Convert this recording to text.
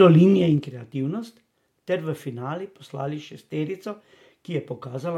linije in kreativnost, ter v finale poslali šesterico, ki je pokazala